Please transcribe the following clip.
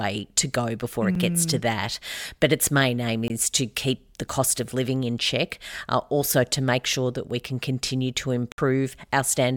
way to go before mm. it gets to mm. that. But it's main aim is to keep the cost of living in check, uh, also to make sure that we can continue to improve our standard